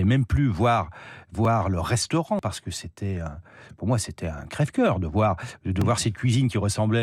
même plus voir voir le restaurant parce que c'était, pour moi, c'était un crève-cœur de voir de voir cette cuisine qui ressemblait